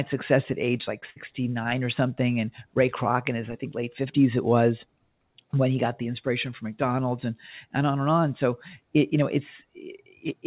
success at age like 69 or something, and Ray Kroc in his, I think, late 50s it was when he got the inspiration from McDonald's and, and on and on. So, it, you know, it's